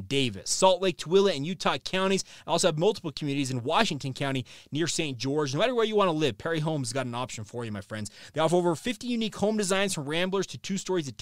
Davis, Salt Lake, Tooele, and Utah counties. I also have multiple communities in Washington County near St. George. No matter where you want to live, Perry Homes has got an option for you, my friends. They offer over 50 unique home designs from ramblers to two-story categories of